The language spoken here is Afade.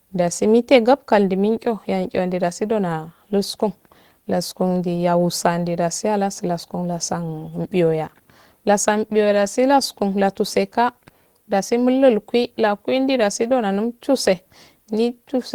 Dasi mite gabakal ndi mindo yantiho dasi noda nusko noskond yawusandi lasi halas lakso lasun diyoya lasan diyoya lasi laskun lasi mulluski tasi noda muk side lituse